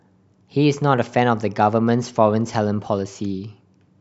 he is not a fan of the government's foreign talent policy